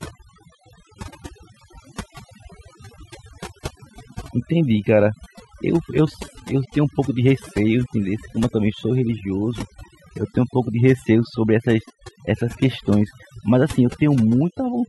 Entendi, cara. Eu, eu, eu tenho um pouco de receio, entender se como eu também sou religioso, eu tenho um pouco de receio sobre essas, essas questões. Mas assim, eu tenho muita